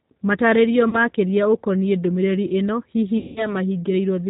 Matarĩrio makĩria ũkoniĩ ndũmĩrĩri ĩno, hihi mahingĩirwo